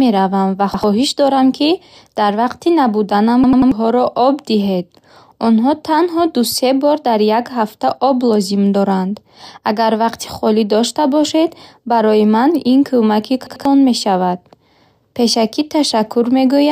меравам ва хоҳиш дорам, ки дар вақти набуданам гулҳоро об диҳед.” Онҳо танҳо ду-се бор дар як ҳафта об лозим доранд. Агар вақти холӣ дошта бошед, барои ман ин кӯмаки калон мешавад. Пешакӣ ташаккур мегӯям